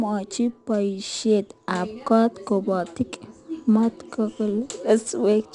Komwochi poisyek ap kok kapotik matko kol keswek